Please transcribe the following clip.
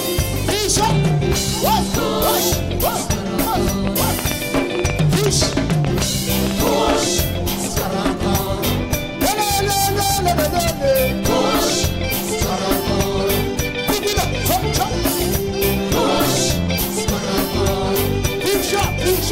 isho wasu wasu wasu.